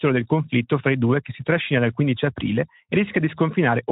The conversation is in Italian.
del conflitto fra i due che si trascina dal 15 aprile e rischia di sconfinare